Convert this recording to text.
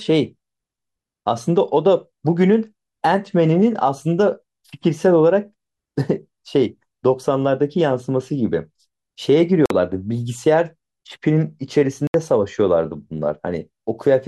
şey aslında o da bugünün Ant-Man'inin aslında fikirsel olarak şey 90'lardaki yansıması gibi. Şeye giriyorlardı bilgisayar çipinin içerisinde savaşıyorlardı bunlar. Hani o kıyafetleri